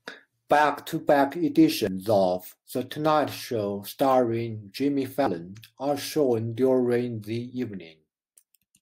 Back-to-back editions of "The Tonight Show starring Jimmy Fallon" are shown during the evening.